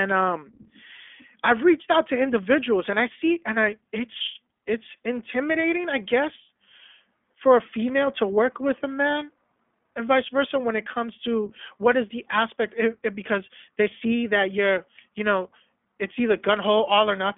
um I've reached out to individuals and I see and I it's it's intimidating, I guess, for a female to work with a man and vice versa when it comes to what is the aspect it, it, because they see that you're you know it's either gun hole all or nothing